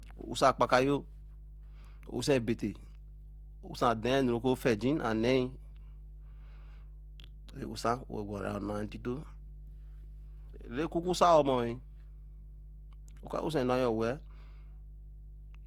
usā kpaka yo, usā ebete, usā dɛɛ nu okuofɛɛji naa nɛɛi. nɛ usā wagwaru na'o enaa ntito, Nɛɛ kukusaɔ mɔe, ɔka usā enuā yɔ̃ wɛ̃ɛ̃